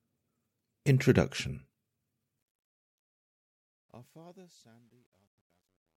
Introduction Our father, Sandy Arthur Basil